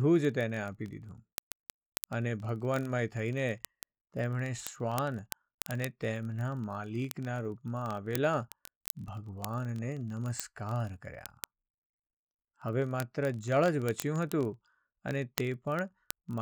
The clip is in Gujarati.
જ તેને આપી દીધું અને ભગવાનમય થઈને તેમણે શ્વાન અને તેમના માલિકના રૂપમાં આવેલા ભગવાનને નમસ્કાર કર્યા હવે માત્ર જળ જ બચ્યું હતું અને તે પણ